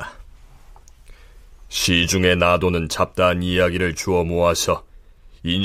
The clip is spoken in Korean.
시중에 나도는 잡다한 이야기를 주워 모아서